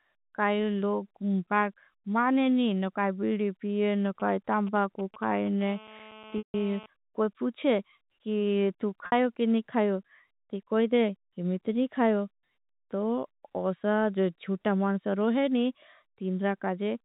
काई लोग माने नहीं नो काई बीड़ी। पीए नो काई तंबा को खाये नहीं। ती कोई पूछे की तू खायो। की नहीं खायो ती कोई दे कि मैं ती नहीं खायो तो ऐसा जो। छुटा मानसा रोहे नी तीनरा काजे